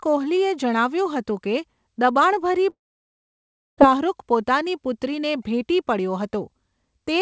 કોહલીએ જણાવ્યું હતું કે, દબાણભરી શાહરુખ પોતાની પુત્રીને ભેટી પડયો હતો, તે